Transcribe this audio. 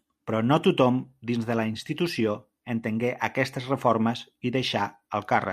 Però no tothom dins de la institució entengué aquestes reformes i deixà el